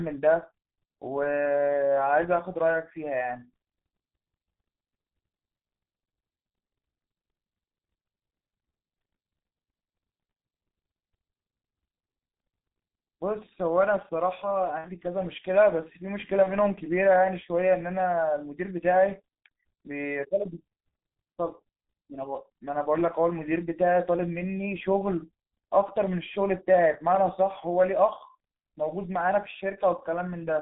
من ده وعايز اخد رأيك فيها يعني بص هو انا الصراحة عندي كذا مشكلة بس في مشكلة منهم كبيرة يعني شوية ان انا المدير بتاعي بيطالب طب- ما انا بقول ما أنا بقول لك هو المدير بتاعي طالب مني شغل اكتر من الشغل بتاعي بمعنى صح هو ليه اخ موجود معانا في الشركة والكلام من ده